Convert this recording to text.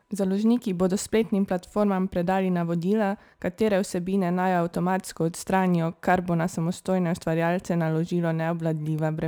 Založniki bodo spletnim platformam predali navodila, katere vsebine naj avtomatsko odstranijo, kar bo na samostojne ustvarjalce naložilo neobvladljiva